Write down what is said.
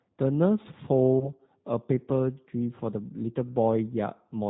the nurse fold a paper jib for the little boy yacht